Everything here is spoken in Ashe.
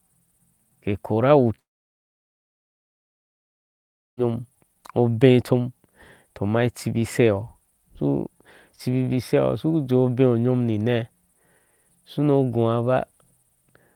ke kora a wuti nyom obeeh chomtama ichibi isheyo toh i chibi bi sheyo ushu jeeh oteu o nyom ni inee shuno guwaa